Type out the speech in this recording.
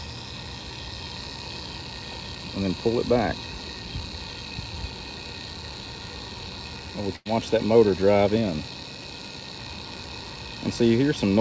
and then pull it back. we can watch that motor drive in. And so you hear some